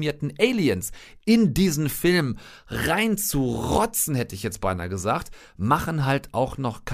Aliens in diesen Film reinzurotzen, hätte ich jetzt beinahe gesagt, machen halt auch noch